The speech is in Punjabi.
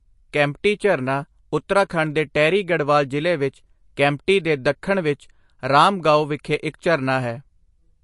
ਕੈਂਪਟੀ ਝਰਨਾ ਉੱਤਰਾਖੰਡ ਦੇ ਟਿਹਰੀ ਗੜ੍ਹਵਾਲ ਜ਼ਿਲ੍ਹੇ ਵਿੱਚ ਕੈਂਪਟੀ ਦੇ ਦੱਖਣ ਵਿੱਚ ਰਾਮ ਗਾਓਂ ਵਿਖੇ ਇੱਕ ਝਰਨਾ ਹੈ।